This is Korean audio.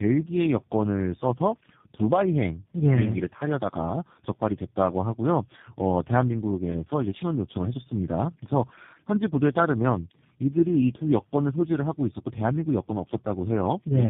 벨기에 여권을 써서 두바이행 예. 비행기를 타려다가 적발이 됐다고 하고요. 어, 대한민국에서 이제 신원 요청을 해줬습니다. 그래서 현지 보도에 따르면 이들이 이 두 여권을 소지를 하고 있었고 대한민국 여권은 없었다고 해요. 예. 그래서